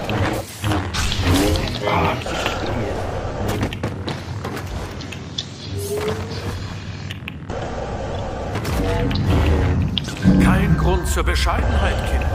zur Bescheidenheit, Kind.